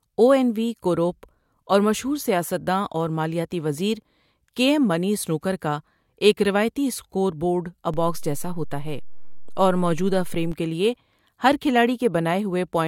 O N V Kurup اور مشہور سیاستدان اور مالیاتی وزیر کے ایم منی سنوکر کا ایک روایتی اسکور بورڈ اباکس جیسا ہوتا ہے اور موجودہ فریم کے لیے ہر کھلاڑی کے بنائے ہوئے پوائنٹس